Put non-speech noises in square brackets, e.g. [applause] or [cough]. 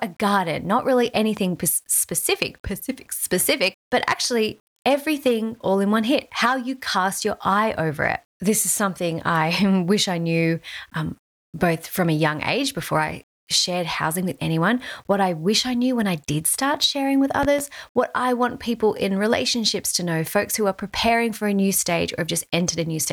a garden, not really anything specific, specific, specific, but actually everything all in one hit, how you cast your eye over it. This is something I [laughs] wish I knew um, both from a young age before I shared housing with anyone, what I wish I knew when I did start sharing with others, what I want people in relationships to know, folks who are preparing for a new stage or have just entered a new stage